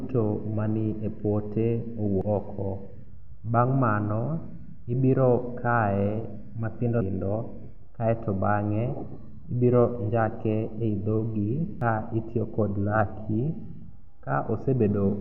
duto mani e pote owuog oko. Bang' mano ibiro kae mathindothindo kaeto bang'e ibironjake e i dhogi ka itiyo kod laki ka osebedo